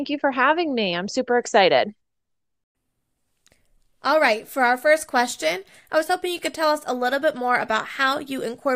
you for having me. I'm super excited. All right, for our first question, I was hoping you could tell us a little bit more about how you